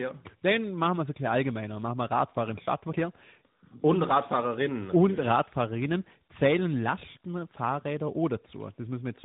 Dann machen wir es ein bisschen allgemeiner. Machen wir Radfahrer im Stadtverkehr. Und Radfahrerinnen. Natürlich. Und Radfahrerinnen zählen Lastenfahrräder oder zu. Das müssen wir jetzt